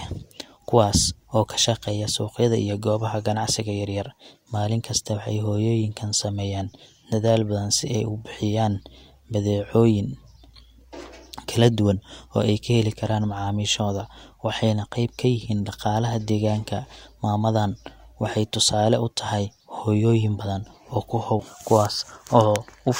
kuwaas oo ka shaqeeya suuqyada iyo goobaha ganacsiga yaryar. Maalin kasta waxay hooyooyinkan sameeyaan dadaal badan si ay u bixiyaan badeecooyin kala duwan oo ay ka heli karaan macaamiishooda, waxayna qayb ka yihiin dhaqaalaha deegaanka. Mamadaan waxay tusaale u tahay hooyooyin badan oo ku hawlan kuwaas oo u